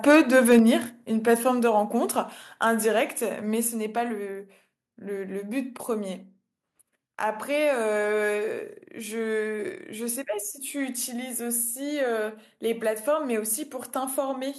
peut devenir une plateforme de rencontre indirecte, mais ce n'est pas le, le, le but premier. Après, euh, je je sais pas si tu utilises aussi euh, les plateformes, mais aussi pour t'informer.